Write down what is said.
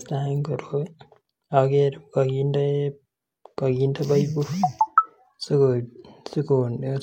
kotesetai en koroi ko oker kokinde poiput